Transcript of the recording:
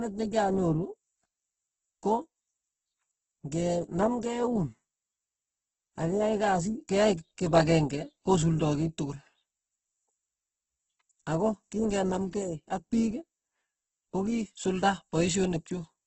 nekianyoru ko ng'enamkei eun akeyai kasi, keyai kipakenge kosuldoi kiy tukul, ako king'enamkei ak piik kokisulda paishonik chuk.